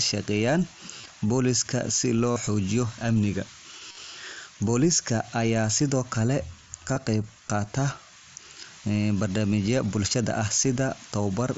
shaqeeyaan booliska si loo xoojiyo amniga. Booliska ayaa sidoo kale ka qayb qaata barnaamijyo bulshada ah, sida tababaro